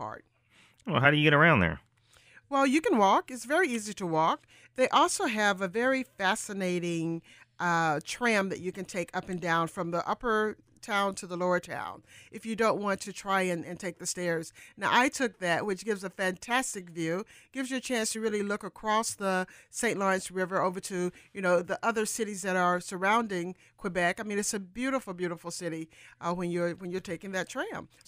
part. Well, how do you get around there? Well, you can walk. It's very easy to walk. They also have a very fascinating uh, tram that you can take up and down from the upper town to the lower town if you don't want to try and, and take the stairs. Now, I took that, which gives a fantastic view, gives you a chance to really look across the St. Lawrence River over to, you know, the other cities that are surrounding Quebec. I mean, it's a beautiful, beautiful city uh, when you're when you're taking that tram.